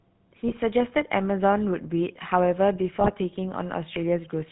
he suggested Amazon would wait however before taking on Australia's grocery